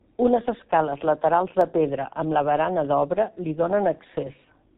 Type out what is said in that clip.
Unes escales laterals de pedra amb la barana d'obra li donen accés.